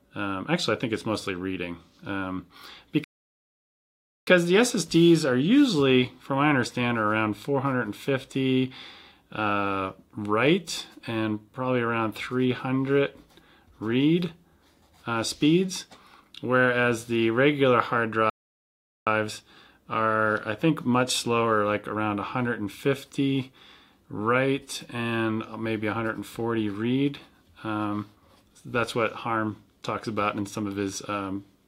Um, actually, I think it's mostly reading um, because the SSDs are usually, from my understanding, around 450 uh, write and probably around 300 read uh, speeds whereas the regular hard drives are, I think, much slower, like around 150 write and maybe 140 read. Um, that's what Harm talks about in some of his um,